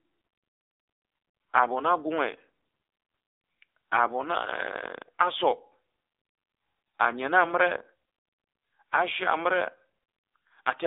abon agunghe abone asob ayen amire ashé amire